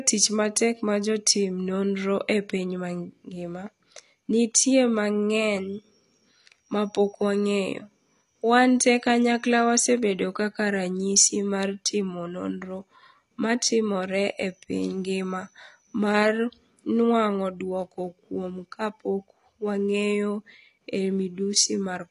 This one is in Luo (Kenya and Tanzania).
tich matek ma jotim nonro e piny mangima, nitie mang'eny mapok wang'eyo, wan tee kanyakla wasebedo kaka ranyisi mar timo nonro matimore e piny ngima mar nwang'o dwoko kuom kapok wang'eyo e midhusi mar